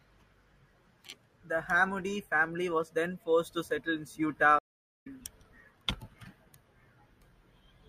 The Hammudi family was then forced to settle in Ceuta, Spain.